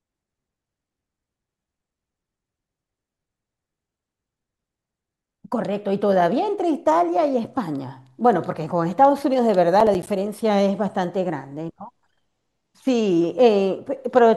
Correcto, y todavía entre Italia y España. Bueno, porque con Estados Unidos de verdad la diferencia es bastante grande. Sí, eh, pe- pero